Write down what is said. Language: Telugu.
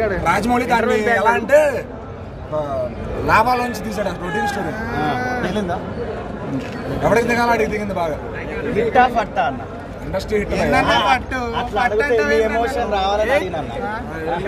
రాజమౌళి దాన్ని ఎలా అంటే లాభాల నుంచి తీసాడు రొటీన్ స్టోరీ ఎవరికి దిగాలి అడిగి దిగింది బాగా అన్న ఇండస్ట్రీ హిట్